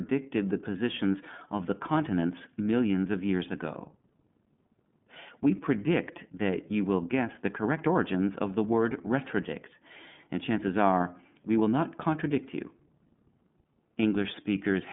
retrodicted the positions of the continents millions of years ago. We predict that you will guess the correct origins of the word retrodict, and chances are we will not contradict you English speakers